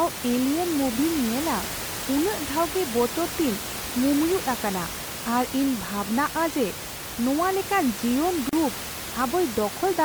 "ᱮᱞᱤᱭᱮᱱ" ᱢᱩᱵᱷᱤᱧ ᱧᱮᱞᱼᱟ ᱩᱱᱟᱜ ᱫᱷᱟᱣ ᱜᱮ ᱵᱚᱛᱚᱨᱛᱮᱧ ᱢᱩᱢᱭᱩᱛ ᱟᱠᱟᱱᱟ ᱟᱨ ᱤᱧ ᱵᱷᱟᱵᱽᱱᱟᱜᱼᱟ ᱡᱮ ᱱᱚᱶᱟ ᱞᱮᱠᱟᱱ ᱡᱤᱭᱚᱱ ᱨᱩᱯ ᱟᱵᱚᱭ ᱫᱚᱠᱷᱚᱞ